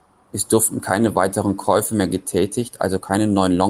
Es durften keine weiteren Käufe mehr getätigt, also keine neuen